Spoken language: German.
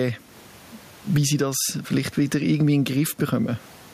wie sie das vielleicht wieder irgendwie in den Griff bekommen?